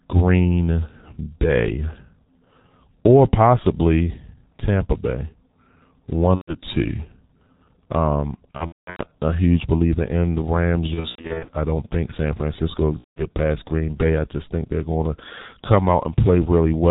Green Bay, or possibly Tampa Bay. One two. Um, I'm not a huge believer in the Rams just yet. I don't think San Francisco is get past Green Bay. I just think they're going to come out and play really